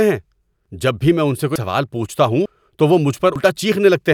ہیں؟ جب بھی میں ان سے کوئی سوال پوچھتا ہوں تو وہ مجھ پر الٹا چیخنے لگتے